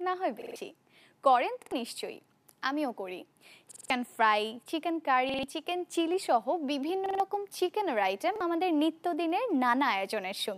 না হয় বেশি করেন তো নিশ্চয়ই আমিও করি chicken fry chicken curry chicken chilli সহ বিভিন্ন রকম চিকেনের আইটেম আমাদের নিত্যদিনের নানা আয়োজনের